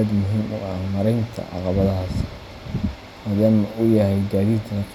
muhiim u ah maaraynta caqabadahaas, maadaama uu yahay gaadiid